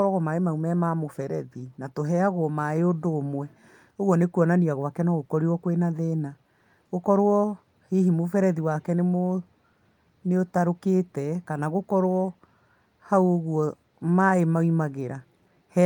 makoragwo me maaĩ me ma mũberethi, na tũheagwo maaĩ ũndũ ũmwe, ũguo nĩ kwonania gwake no gũkorirwo kwĩna thĩna, gũkorwo hihi mũberethi wake nĩ mu nĩ ũtarũkĩte nagũkorwo haũ ũgũo maaĩ maumagĩra